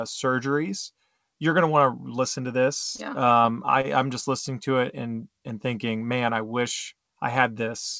surgeries, you're going to want to listen to this. Yeah. Um, I, I'm just listening to it and, and thinking, man, I wish I had this